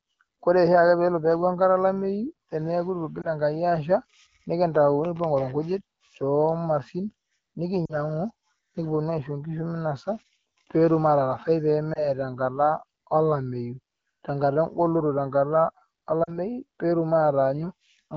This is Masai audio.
ore oshiake pee eaku enkata olameyu teneaku itu itoki enkai asha nikitayu nikipuo aitayu inkujit too irkiushin nikinyangu nikiponu aisho inkishu meinosa pee etum aatarasai pee mee tenkata olameyu tenkata olameyu pee etum ataanyu